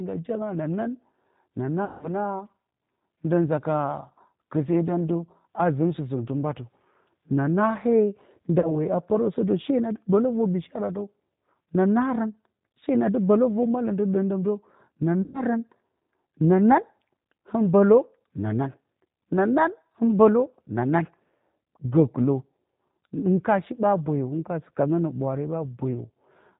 ngga janga na naan na naa vɨna nda nza ka kɨse dan də na dɨ bələ vər maləm tɨ ɗɨm ɗɨmtə na naarən na nan? Hɨn bələ na han nan gəkələ hɨn ka shi ɓa boyə hɨn ka shi ɓa kangə nə ɓwaare ɓa boyə